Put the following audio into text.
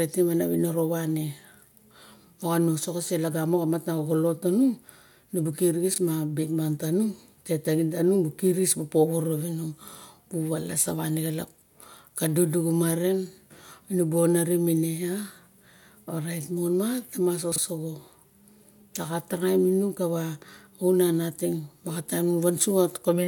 steretim ara winikro awane motab osoxo solangamo xa matna xoxolot tanung. Nubu kirixis ma bikman tanung. Tet taxi ntanung bu xirixis bu poworo rawinung. Bu walas wane xalap ka dibu ka duduxuma ren nu bu onarim ine a? Orait monma tamas osoxo. Taxa taraim inung kawa unan nating. Moxa taim nu wansu xa